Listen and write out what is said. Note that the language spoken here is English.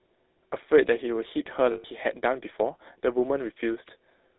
afraid that he would hit her he had done before the woman refused